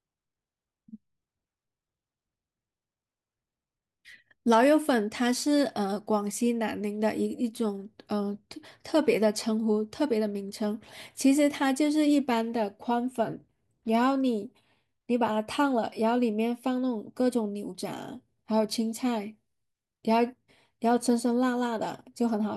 老友粉它是呃广西南宁的一一种呃特特别的称呼，特别的名称。其实它就是一般的宽粉，然后你你把它烫了，然后里面放那种各种牛杂，还有青菜，然后然后酸酸辣辣的就很好